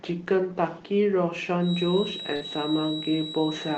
Chicken Tikka Rogan Josh and Samgeyopsal